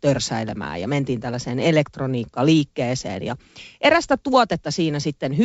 törsäilemään ja mentiin tällaiseen elektroniikkaliikkeeseen. Ja erästä tuotetta siinä sitten